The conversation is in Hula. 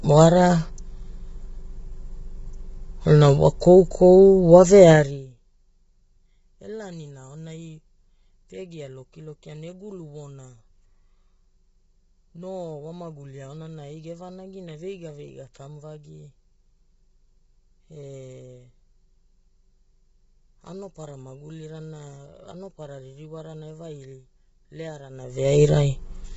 wara. Kwalana wa koukou, wa veari, e laanina aonai pe gia lokilokia ne gulu voona no wa maguli aonana ai ge vanagina. Veiga veiga kamu vagi e anopara magulirana, anopara ririwarana e vai learana veaira